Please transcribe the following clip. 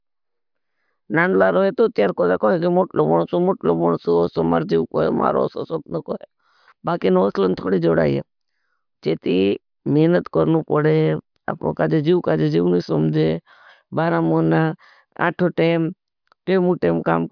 नान्दला रहे तो त्यार कोई दा कहा है कि मोटलों बन सो, मोटलों बन सो, अच्छा मार जीव कोई, मारों अच्छा सोपनों कोई। बाके न उसलन थोड़ी जोड़ा है। चेती मेननत करनु पड़े, अपनों काज़े जीव काज़े जीव नहीं समझे, बारा मुनना आठो टेम, टेम उटेम काम